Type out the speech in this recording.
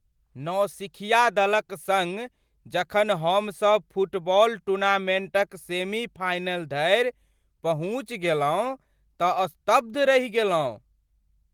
नौसिखिया दलक सङ्ग जखन हमसब फुटबॉल टूर्नामेन्टक सेमी फाइनल धरि पहुँचि गेलहुँ तँ स्तब्ध रहि गेलहुँ।